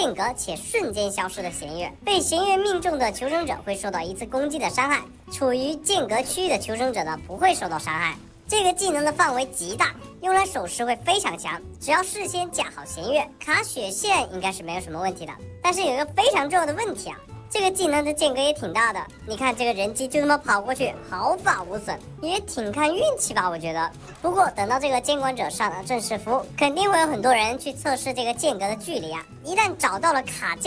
隔且瞬间消失的弦乐。被弦乐命中的求生者会受到一次攻击的伤害，处于间隔区域的求生者呢不会受到伤害。这个技能的范围极大，用来守时会非常强，只要事先架好弦乐，卡血线应该是没有什么问题的。但是有一个非常重要的问题啊。这个技能的间隔也挺大的，你看这个人机就这么跑过去，毫发无损，也挺看运气吧？我觉得。不过等到这个监管者上了正式服肯定会有很多人去测试这个间隔的距离啊。一旦找到了卡间